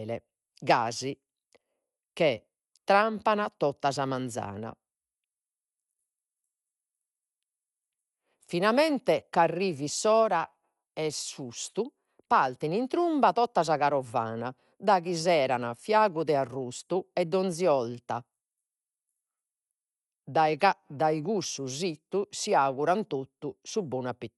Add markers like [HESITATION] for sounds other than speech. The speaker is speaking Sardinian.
mele. Gasi [HESITATION] trampan tota sa manzana, finamente chi arrivit s'ora 'e s'ustu, partin in trumba totta sa carovana daghi seran fiagu de arrustu. E d'onzi 'orta dai [HESITATION] cussu situ si auguran, totu su bonu